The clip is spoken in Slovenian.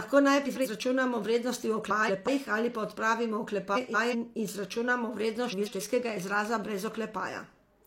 Lahko najprej izračunamo vrednosti v oklepajih ali pa odpravimo oklepaje in izračunamo vrednost številskega izraza brez oklepaja.